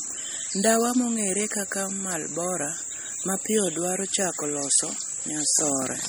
Ndawa mong'ere kaka Marlboro ma piyo dwaro chako loso nyasore .